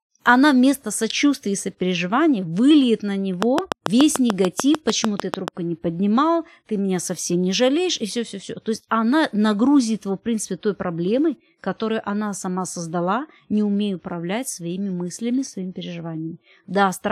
она вместо сочувствия и сопереживания выльет на него весь негатив, почему ты трубку не поднимал, ты меня совсем не жалеешь, и все-все-все. То есть она нагрузит его, в принципе, той проблемой, которую она сама создала, не умея управлять своими мыслями, своими переживаниями. Да,